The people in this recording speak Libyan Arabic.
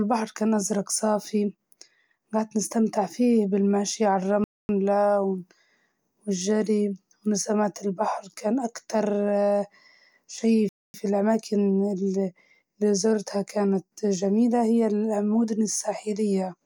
والمكان يشرح الصدر، الأكل، القهوة، كل شي غادي يعطي إحساس